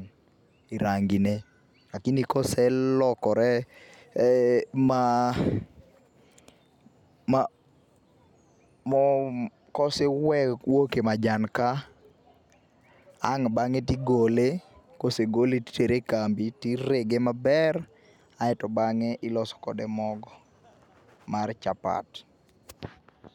rangi ne lakini koselokore ma ma, kosewuok e majan ka ang' bang'e tigole, kosegole titere e kambi tirege maber aio bang'e iloso kode mogo mar chapat